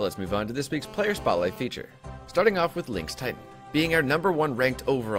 let's move on to this week's player spotlight feature. Starting off with Lynx Titan. Being our number one ranked overall